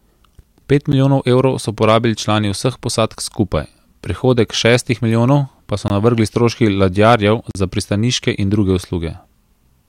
Pet milijonov evrov so porabili člani vseh posadk skupaj, prihodek šestih milijonov pa so navrgli stroški ladjarjev za pristaniške in druge usluge.